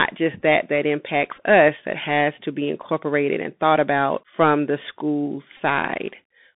just that that impacts us, that has to be incorporated and thought about from the school side.